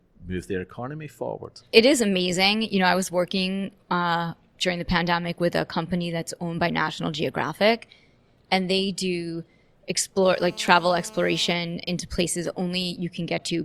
move their economy forward. It is amazing. You know, I was working uh, during the pandemic with a company that's owned by National Geographic, and they do explore like travel exploration into places only you can get to